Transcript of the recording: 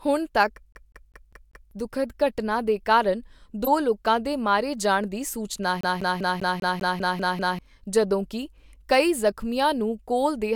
ਹੁਣ ਤੱਕ ਦੁੱਖਦ ਘਟਨਾ ਦੇ ਕਾਰਨ ਦੋ ਲੋਕਾਂ ਦੇ ਮਾਰੇ ਜਾਣ ਦੀ ਸੂਚਨਾ ਜਦੋਕਿ ਕਈ ਜਖ਼ਮੀਆਂ ਨੂੰ ਕੋਲ ਦੇ